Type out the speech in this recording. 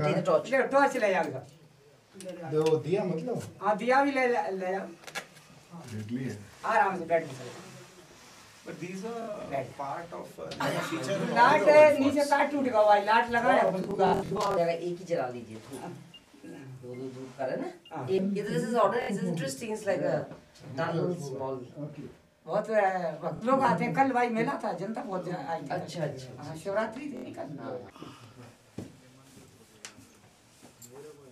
Take the torch ले torch ले जा इधर दो दिया मतलब हां दिया भी ले ले जा डेडली है आराम से बैठ But these are part of uh, feature. लाट नीचे लाट टूट गया भाई लाट लगा है धुआं हो जाएगा एक ही जला लीजिए दो दो दो करे ना हाँ। ये this is order is interesting it's like a tunnel small okay. बहुत भक्त लोग आते हैं कल भाई मेला था जनता बहुत आई थी अच्छा अच्छा, अच्छा। हाँ, शिवरात्रि थी नहीं